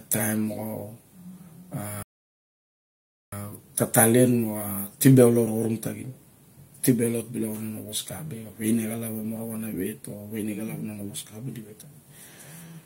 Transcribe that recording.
taim moxa a tatalien moxa tibe. alot a orong taxin, tibe alot bilok a nona vos kabe aweine kalap e morowa na wet o kalap a wos kabe di wet.